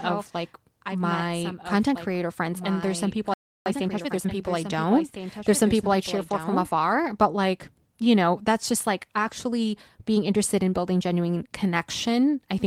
how i've met some of like my content creator friends and there's some people I stay in touch with, there's some people I don't. There's some people I cheer for from afar, but like, you know, that's just like actually being interested in building genuine connection, I